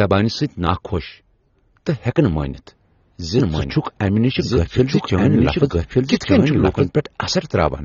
زبانہِ سۭتۍ ناخوش تہٕ ہیكہٕ نہٕ مٲنِتھ ز ژٕ چُھكھ امہِ نِشہ غٲفِل زِ چٲنۍ لفظ كِتھہٕ كٕنۍ چھِ لوٗكن پؠٹھ اثر تراوان